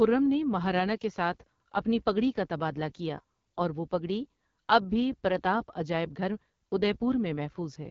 خرم نے مہارانا کے ساتھ اپنی پگڑی کا تبادلہ کیا اور وہ پگڑی اب بھی پرتاپ عجائب گھر، ادے پور میں محفوظ ہے۔